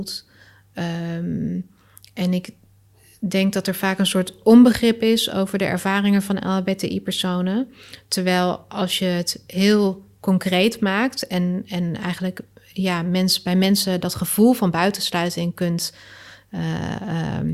Ehm, en ik denk dat er vaak een soort onbegrip is over de ervaringen van LHBTI-personen. Terwijl als je het heel concreet maakt en, en eigenlijk ja, mens, bij mensen dat gevoel van buitensluiting kunt eh, ehm,